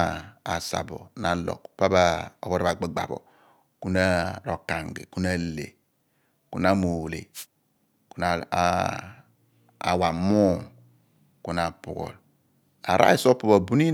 ma' sa bo alogh pa ophompho agbagba pho r'okạngi ku na ahle ku na m'ohle, kuna wa muum ku na apughol. a rice pho opo bunin